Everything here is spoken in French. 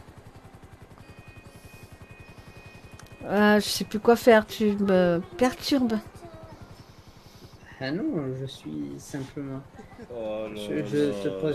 Je euh, je sais plus quoi faire, tu me perturbes. Ah non, je suis simplement. Oh je, te pose